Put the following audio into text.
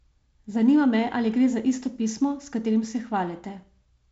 Zanima me, ali gre za isto pismo, s katerim se hvalite.